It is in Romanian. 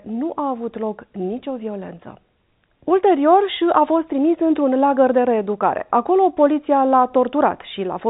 nu a avut loc nicio violență. Ulterior și a fost trimis într-un lagăr de reeducare. Acolo poliția l-a torturat și l-a